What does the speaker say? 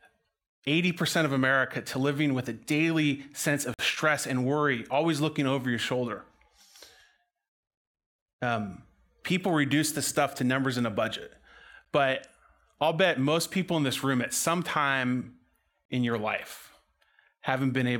80% of America to living with a daily sense of stress and worry, always looking over your shoulder. Um, people reduce this stuff to numbers in a budget, but I'll bet most people in this room at some time in your life haven't been able